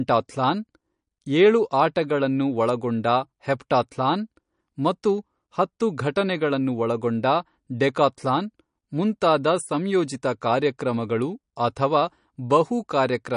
pentathlon, ಏಳು ಆಟಗಳನ್ನು ಒಳಗೊಂಡ ಹೆಪ್ಟಾಥ್ಲಾನ್, ಮತ್ತು ಹತ್ತು ಘಟನೆಗಳನ್ನು ಒಳಗೊಂಡ ಡೆಕಾಥ್ಲಾನ್ ಮುಂತಾದ "ಸಂಯೋಜಿತ ಕಾರ್ಯಕ್ರಮಗಳು" ಅಥವಾ "ಬಹು ಕಾರ್ಯಕ್ರಮಗಳು"